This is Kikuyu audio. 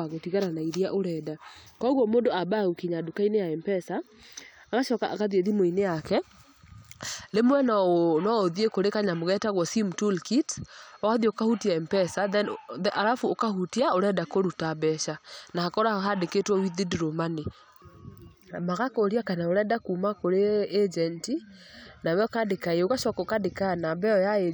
wa gũtigara na irĩa ũrenda. Kũguo mũndũ ambaga gũkinya nduka-inĩ ya M-Pesa, agacoka agathiĩ thimũ-inĩ yake, rĩmwe no no ũthiĩ kũrĩ kanyamũ getagwo sim toolkit, wathiĩ ũkahutie M-Pesa then, arabu ũkahutia, ũrenda kũruta mbeca. Na hakoragwo handĩkĩtwo withdraw money. Magakũria kana ũrenda kuuma kũrĩ agent, nawe ũkandĩka ĩĩ. Ũgacoka ũkandĩka namba ĩyo ya